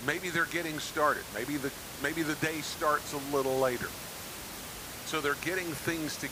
Maybe they're getting started. Maybe the, maybe the day starts a little later. So they're getting things